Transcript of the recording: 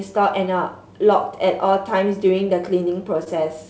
installed and are locked at all times during the cleaning process